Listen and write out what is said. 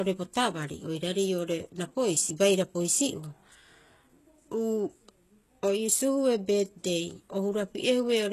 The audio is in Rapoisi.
oo'ore bo tabari oiraarei oo'ore Rapoisi, bai Rapoisi'uu. Uu o iusuhe birth day, o hurapi'ehue oo'ore